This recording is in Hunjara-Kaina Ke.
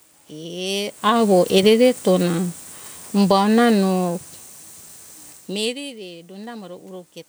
e avo mireri atona umba ona no mireri donda amo vuro kio